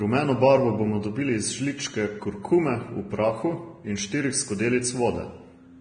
Rumeno barvo bomo dobili iz žličke kurkume v prahu in štirih skodelic vode.